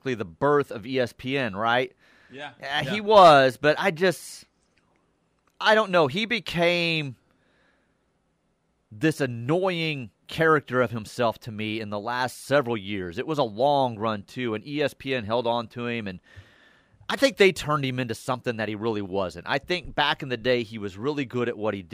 the birth of ESPN, right? Yeah. yeah. he was, but I just I don't know. He became this annoying character of himself to me in the last several years. It was a long run too, and ESPN held on to him and I think they turned him into something that he really wasn't. I think back in the day he was really good at what he